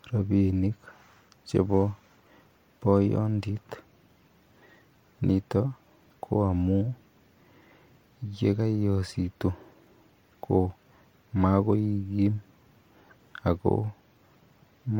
rabinik chebo poyondit nito ko amun yekaiyositu ko makoikiim ak ko